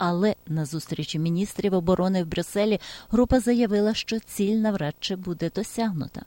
Але на зустрічі міністрів оборони в Брюсселі група заявила, що ціль навряд чи буде досягнута.